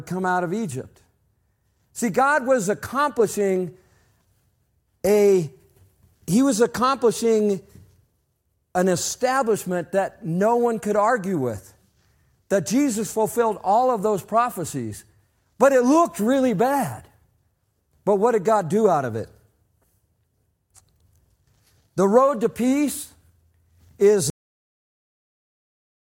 come out of Egypt. See, God was accomplishing a he was accomplishing an establishment that no one could argue with. That Jesus fulfilled all of those prophecies, but it looked really bad. But what did God do out of it? The road to peace is